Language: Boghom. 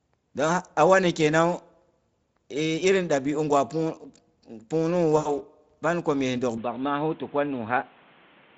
Don awana kunangwu, e irim dabi'u ngwa pungnungwawu, pan ko mi dok bak maahu ti kwan nungha.